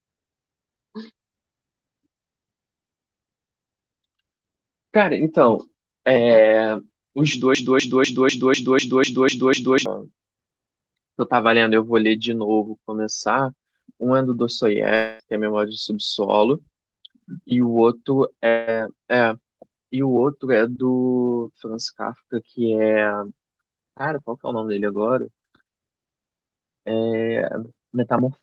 Cara, então, é, os dois que eu tava lendo, eu vou ler de novo, começar. Um é do Dostoiévski, que é Memórias do Subsolo, e o outro é, é, e o outro é do Franz Kafka, que é, cara, qual que é o nome dele agora? É Metamorfose.